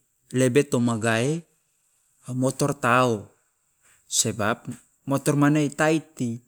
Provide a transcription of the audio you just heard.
lebe to magae motor ta ao, sebab motor mane i taiti